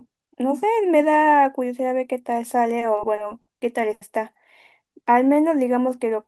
no sé, me da curiosidad ver qué tal sale o bueno, qué tal está. Al menos digamos que lo